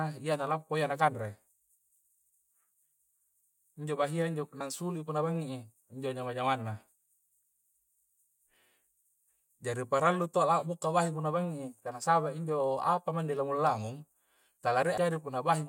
iya na lappo iya na kanre injo bahi ya njo punna angsulu punna bangingi i' injo jamang-jamang na, jari parallu intu a' la'boka bahi punna banging i, kah nasaba injo apa maeng di lamung-lamung tala rie anjari punna bahi